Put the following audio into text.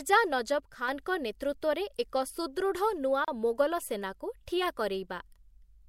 ମିର୍ଜା ନଜଫ୍‌ ଖାନଙ୍କ ନେତୃତ୍ୱରେ ଏକ ସୁଦୃଢ଼ ନୂଆ ମୋଗଲ ସେନାକୁ ଠିଆ କରେଇବା ।